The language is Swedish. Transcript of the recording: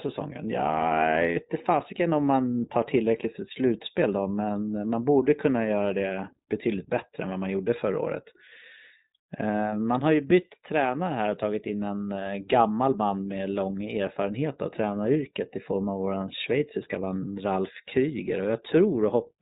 säsongen. Jag vet inte fasiken om man tar tillräckligt för ett slutspel då, men man borde kunna göra det betydligt bättre än vad man gjorde förra året. Eh, man har ju bytt tränare här och tagit in en eh, gammal man med lång erfarenhet av tränaryrket i form av vår schweiziska man Ralf Kryger och jag tror och hoppas